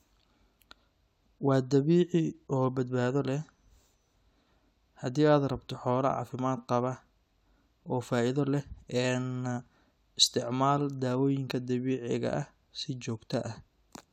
Waa dabiici oo badbaado leh. Haddii aad rabto xoolo caafimaad qaba oo faa’iido leh, een isticmaal daawooyinka dabiiciga ah si joogto ah.